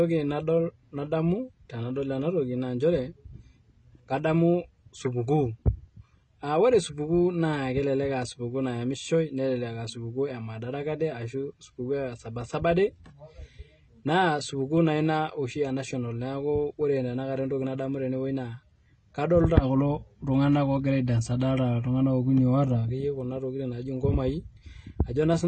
entoki nadamu tenadol ena toki na kadamu supukuu aa ore supukuu kelelek aa enayamishoi kelelek aa madaraka day ashu sabasaba day naa supukuu naa ena enational neeku kadolita kulo tung'ana ogira aidance adolita akeyie iltung'ana okuni otaa Kuna tokitin naaji ngomai neeku